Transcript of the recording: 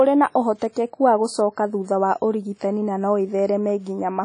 kũrĩ na ũhotekeku wa gũcoka thutha wa ũrigitani na no ĩthereme nginya